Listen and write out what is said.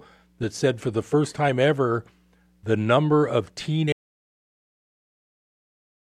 that said for the first time ever, the number of teenage Facebook